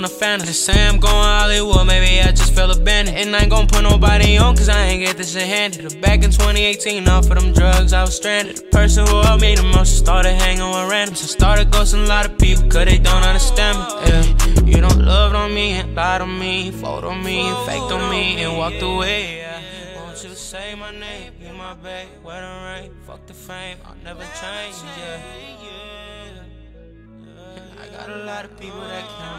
in a phantom. They say I'm going Hollywood, maybe I just feel abandoned. And I ain't gon' put nobody on, cause I ain't get this shit handed. Back in 2018, off of them drugs, I was stranded. The person who helped me the most started hanging with randoms. I started ghosting a lot of people people cause they don't understand me. Yeah. You don't love on me and lie to me, fold on me, faked on me and walked away. Yeah. Won't you say my name? Be my babe, wet and rain. Fuck the fame, I'll never change. Yeah. And I got a lot of people that count